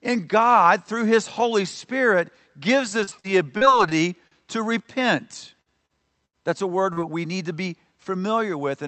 And God, through his Holy Spirit, gives us the ability to repent. That's a word that we need to be familiar with, and